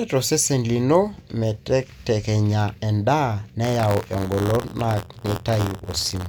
osesen lino metekekenya endaa, neyau engolon. na nitayu osumu.